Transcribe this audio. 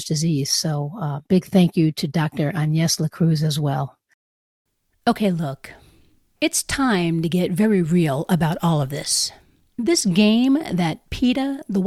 disease. So, uh, big thank you to Dr. Agnes Lacreuse as well. Okay, look, it's time to get very real about all of this. This game that PETA, the